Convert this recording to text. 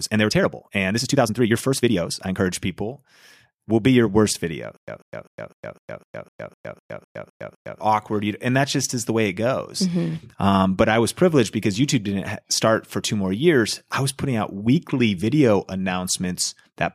and they were terrible. And this is 2003. Your first videos, I encourage people, will be your worst videos. awkward, you, and that just is the way it goes. Mm-hmm. Um, but I was privileged because YouTube didn't ha- start for two more years. I was putting out weekly video announcements that